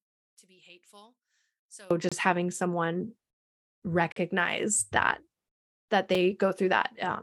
to be hateful. So just having someone recognize that that they go through that um,